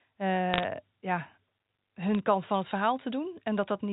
eh, ja, hun kant van het verhaal te doen. En dat dat niet